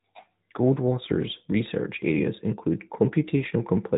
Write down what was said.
Goldwasser's research areas include computational